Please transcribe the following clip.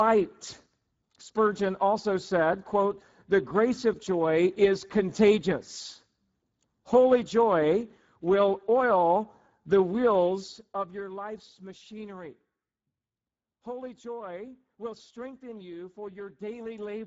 light." Spurgeon also said, quote, "The grace of joy is contagious. Holy joy will oil the wheels of your life's machinery." Holy joy will strengthen you for your daily labor.